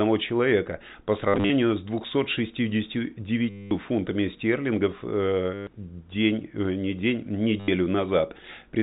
одного человека по сравнению с 269 фунтами стерлингов э, день, э, не день, неделю назад.